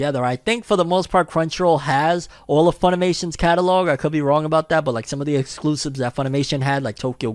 together. I think for the most part, Crunchyroll has all of Funimation's catalog. I could be wrong about that, but like some of the exclusives that Funimation had, like Tokyo